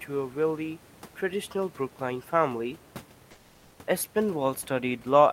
into a wealthy, traditional Brookline family, Aspinwall studied law